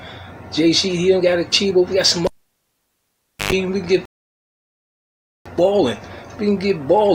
Jay-Z, he don't got a team, but We got some team. We can get balling. We can get balling.